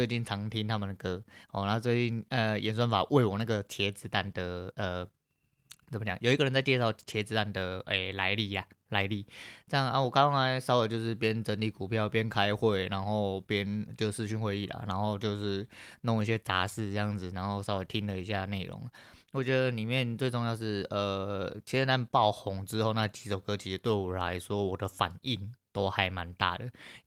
近常听他们的歌哦。那最近呃，演算法喂我那个铁子弹的呃，怎么讲？有一个人在介绍铁子弹的诶来历呀，来历。这样啊，我刚才稍微就是边整理股票边开会，然后边就视讯会议啦，然后就是弄一些杂事这样子，然后稍微听了一下内容。我觉得里面最重要是，呃，其实那爆红之后那几首歌，其实对我来说，我的反应都还蛮大的，